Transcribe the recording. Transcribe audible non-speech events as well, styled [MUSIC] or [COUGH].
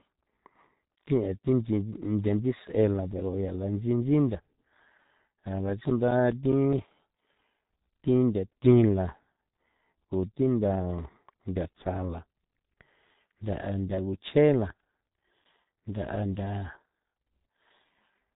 thian thi ntha nchits'e la pero yaa la nchinchin ntha la chunda thi thin ntha thin la o thi ntha nthatsja la ntha ntha guchje la [HESITATION] ntha a ntha